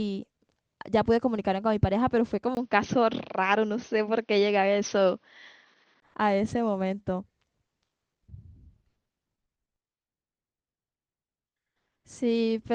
y ya pude comunicarme con mi pareja, pero fue como un caso raro, no sé por qué llegué a eso, a ese momento. Sí,